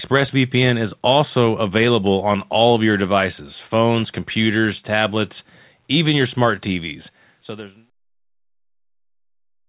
ExpressVPN is also available on all of your devices phones, computers, tablets, even your smart TVs. So there's no excuse as to why you